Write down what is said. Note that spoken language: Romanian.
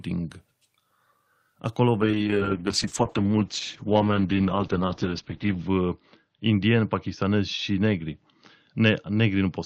Tooting. Acolo vei eh, găsi foarte mulți oameni din alte nații, respectiv eh, indieni, pakistanezi și negri. Ne, negri nu pot